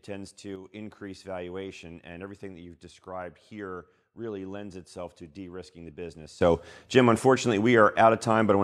tends to increase valuation. And everything that you've described here really lends itself to de risking the business. So, Jim, unfortunately, we are out of time, but I want